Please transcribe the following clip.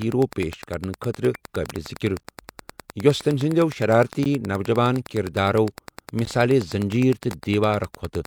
hero پیش کرنہٕ خٲطرٕ قٲبلہِ ذِکِر، یۄس تٔمہِ سٕنٛدِو 'شَرٲرتی نوجَوان' کِردارو مِثالے زٔنٛجیٖر تہٕ دیٖوار کھۄتہٕ